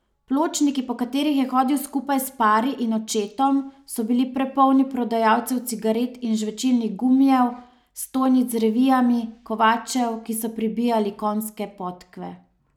Pločniki, po katerih je hodil skupaj s Pari in očetom, so bili prepolni prodajalcev cigaret in žvečilnih gumijev, stojnic z revijami, kovačev, ki so pribijali konjske podkve.